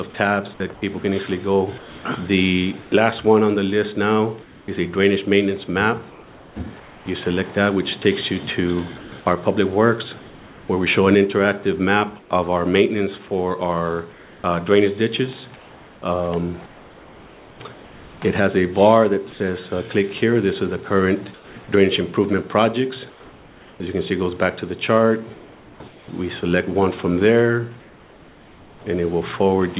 of tabs that people can easily go. The last one on the list now is a drainage maintenance map. You select that, which takes you to our public works, where we show an interactive map of our maintenance for our uh, drainage ditches. Um, it has a bar that says uh, click here. This is the current drainage improvement projects. As you can see, it goes back to the chart. We select one from there, and it will forward